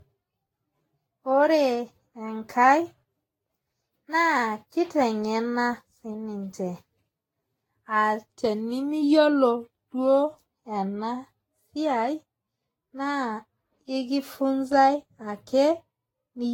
enkae, naa kiteng'ena sii ninche.aa tenimiyiolo duoo ena siai naa ekifunsae ake